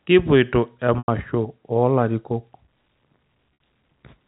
Kipoito emasho oolarikok.